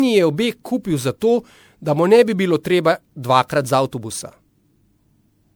je obe kupil zato, da mu ne bi bilo treba dvakrat z avtobusa.